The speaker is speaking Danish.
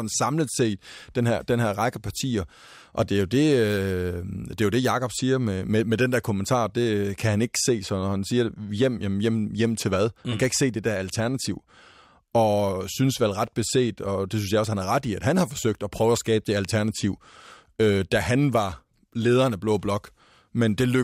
samlet set, den her, den her række partier. Og det er jo det, øh, det, er jo det Jacob siger med, med, med den der kommentar, det kan han ikke se, så når han siger hjem, hjem, hjem, hjem til hvad? Mm. Han kan ikke se det der alternativ og synes vel ret beset, og det synes jeg også, han er ret i, at han har forsøgt at prøve at skabe det alternativ, øh, da han var lederen af Blå Blok, men det